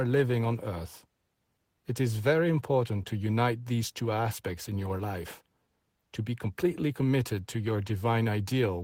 living on earth. It is very important to unite these two aspects in your life, to be completely committed to your divine ideal